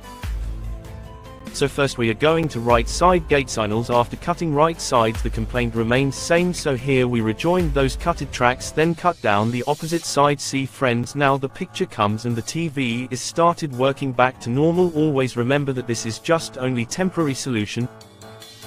So first we are going to right side gate signals after cutting right sides the complaint remains same so here we rejoined those cutted tracks then cut down the opposite side see friends now the picture comes and the TV is started working back to normal always remember that this is just only temporary solution.